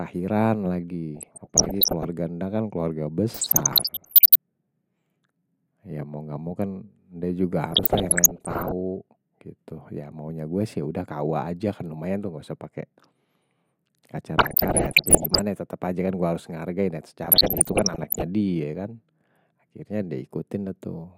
terakhiran lagi, apalagi keluarga anda kan keluarga besar. Ya mau nggak mau kan dia juga harus lah yang lain tahu, ya maunya gue sih ya udah kawa aja, kan lumayan tuh nggak usah pakai acara-acara ya. Tapi gimana ya, tetap aja kan gue harus hargain, secara kan itu kan anaknya dia kan, akhirnya dia ikutin lah tuh.